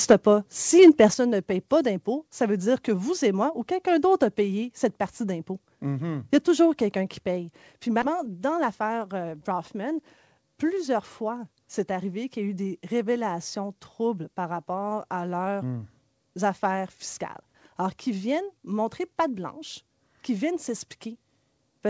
pas. Si une personne ne paye pas d'impôts, ça veut dire que vous et moi ou quelqu'un d'autre a payé cette partie d'impôts. Mhm. Il y a toujours quelqu'un qui paye. Puis malheureusement, dans l'affaire euh, plusieurs fois, c'est arrivé qu'il y a eu des révélations troubles par rapport à leurs mhm. affaires fiscales. Alors, qui viennent montrer patte blanche, qui viennent s'expliquer parce